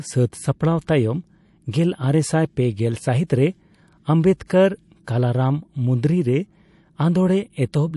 ᱥᱟᱹᱛ ᱥᱟᱯᱲᱟᱣ ᱛᱟᱭᱚᱢ ᱜᱮᱞᱟᱨᱮᱥᱟᱭ ᱯᱮᱜᱮᱞ ᱥᱟᱦᱤᱛ ᱨᱮ ᱟᱢᱵᱮᱫᱽᱠᱚᱨ ᱠᱟᱞᱟᱨᱟᱢ ᱢᱩᱱᱫᱽᱨᱤ ᱨᱮ ᱟᱸᱫᱳᱲ ᱮ ᱮᱛᱚᱦᱚᱵ